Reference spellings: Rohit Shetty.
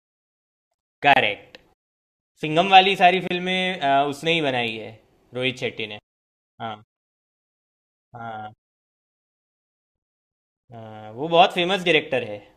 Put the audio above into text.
correct Singham वाली सारी फिल्में अ, उसने ही बनाई है रोहित शेट्टी ने हाँ हाँ हाँ वो बहुत फेमस डायरेक्टर है